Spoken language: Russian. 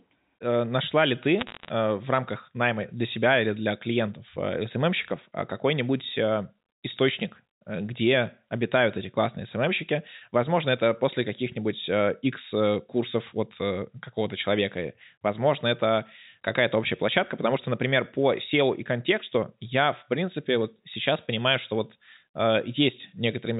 Э, нашла ли ты э, в рамках найма для себя или для клиентов SMM-щиков а, какой-нибудь источник Э, где обитают эти классные СММщики. Возможно, это после каких-нибудь X э, э, курсов от какого-то человека. Возможно, это какая-то общая площадка, потому что, например, по SEO и контексту я, в принципе, вот сейчас понимаю, что вот есть некоторые